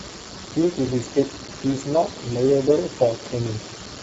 due to his age he is not liable for caning